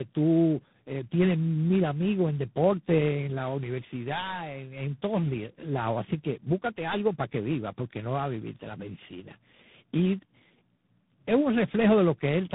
tú eh, tienes mil amigos en deporte, en la universidad, en, todos lados. Así que búscate algo para que viva, porque no va a vivir de la medicina. Y es un reflejo de lo que él